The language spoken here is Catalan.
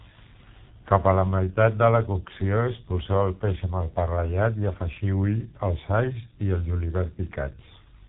Cap a la meitat de la cocció, empolseu el peix amb el pa ratllat i afegiu-hi els alls i el julivert picats.